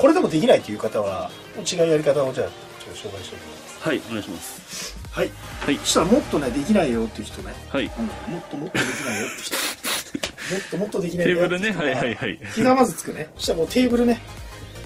これでもできないという方は違うやり方をじゃあちょっと紹介しようと思いますはいお願いしますはい、はい、そしたらもっとねできないよっていう人ね、はい、うん、もっともっとできないよって人 もっともっとできないよテーブルねはいはいはいひざまずつくねそしたらもうテーブルね